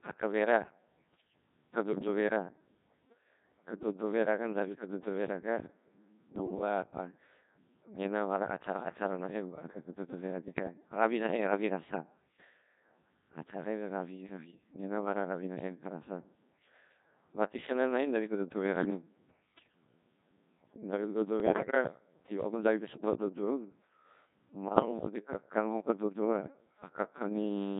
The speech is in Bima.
aka wera kadodo wera, kadodo wera ndawi kadodo weraka, ngena wara acara acara na'e ku, kadodo wera deka, rawi nae, rawi rasa, acara re rawi rawi, rawi nai aka rasa. Wati senai nai ndawi kadodo wera ni, ndawi kadodo weraka ti wau ba ndawi ba sabua dua doun, malum wau deka kango ka dodoka aka kakani.